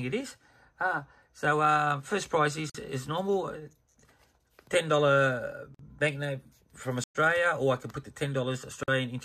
it is. Uh, so uh, first prize is, is normal. $10 banknote from Australia or I can put the $10 Australian into